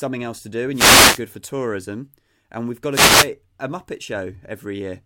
something else to do and you want to be good for tourism, and we've got to create a Muppet show every year.